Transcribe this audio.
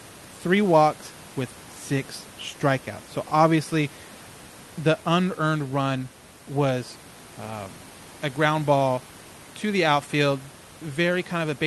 three walks with six strikeouts. So obviously, the unearned run was um, a ground ball to the outfield, very kind of a